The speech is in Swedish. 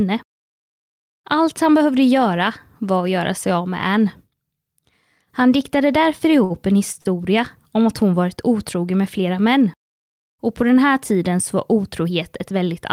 henne. Allt han behövde göra var att göra sig av med Anne. Han diktade därför ihop en historia om att hon varit otrogen med flera män. Och på den här tiden så var otrohet ett väldigt